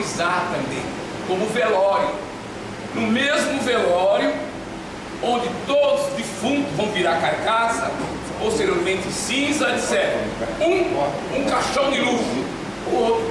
padronizar também, como velório. No mesmo velório onde todos os defuntos vão virar carcaça, posteriormente cinza, etc. É, um, um caixão de luxo, o outro,